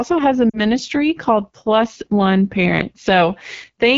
also has a ministry called Plus One Parent. So thank